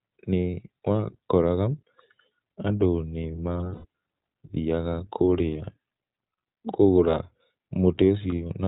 nĩ wakoraga andũ nĩmathĩaga kũrĩa kũgũra mũtĩ ũcio na